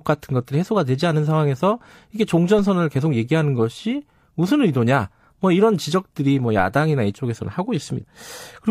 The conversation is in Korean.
같은 것들이 해소가 되지 않은 상황에서 이게 종전선언을 계속 얘기하는 것이 무슨 의도냐? 뭐 이런 지적들이 뭐 야당이나 이쪽에서는 하고 있습니다. 그리고